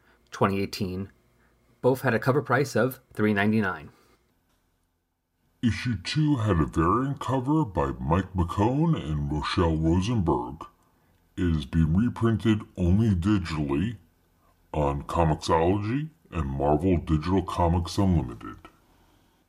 2018. Both had a cover price of $3.99. Issue 2 had a variant cover by Mike McKone and Rachelle Rosenberg. It has been reprinted only digitally on Comixology and Marvel Digital Comics Unlimited.